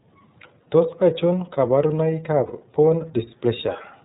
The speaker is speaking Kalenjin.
Tos achon kabarunaik ab Bone dysplasia ?